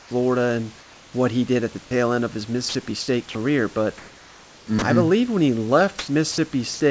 Florida and what he did at the tail end of his Mississippi State career, but mm-hmm. I believe when he left Mississippi State,